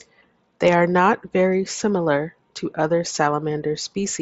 They are not very similar to other salamander species